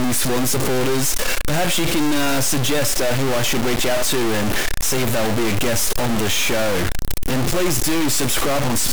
Swan supporters. Perhaps you can uh, suggest uh, who I should reach out to and see if they will be a guest on the show. And please do subscribe on